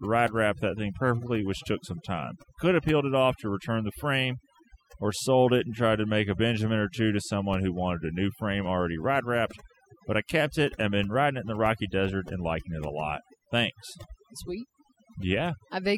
ride wrapped that thing perfectly, which took some time. Could have peeled it off to return the frame, or sold it and tried to make a Benjamin or two to someone who wanted a new frame already ride wrapped, but I kept it and been riding it in the Rocky Desert and liking it a lot. Thanks. Sweet. Yeah. I vaguely